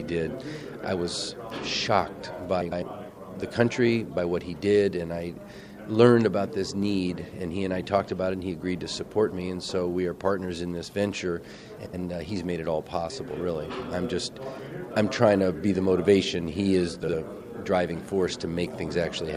did. I was shocked by the country, by what he did, and I learned about this need, and he and I talked about it, and he agreed to support me, and so we are partners in this venture, and uh, he's made it all possible. Really, I'm just I'm trying to be the motivation. He is the driving force to make things actually